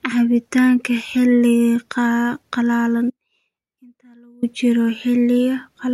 Caawinta Xiliga Qalalan jiro xilliga